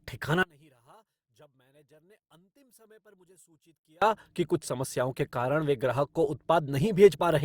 ठिकाना नहीं रहा जब मैनेजर ने अंतिम समय पर मुझे सूचित किया कि कुछ समस्याओं के कारण वे ग्राहक को उत्पाद नहीं भेज पा रहे